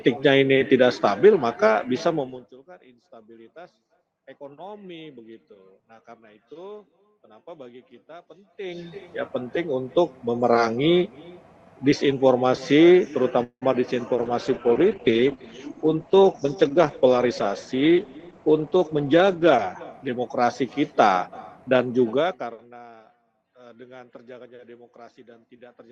politiknya ini tidak stabil maka bisa memunculkan instabilitas ekonomi begitu. Nah, karena itu kenapa bagi kita penting ya penting untuk memerangi disinformasi terutama disinformasi politik untuk mencegah polarisasi, untuk menjaga demokrasi kita dan juga karena Eh, dengan terjaganya demokrasi dan tidak